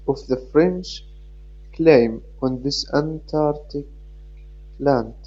of the French claim on this Antarctic land.